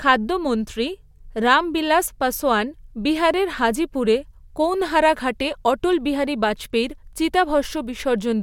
খাদ্যমন্ত্রী রামবিলাস পাসোয়ান বিহারের হাজিপুরে কৌনহারা ঘাটে অটল বিহারী বাজপেয়ীর চিতাভষ্ম বিসর্জন